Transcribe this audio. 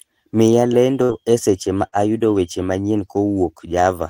miya lendo eseche ma ayudo weche manyien kowuok java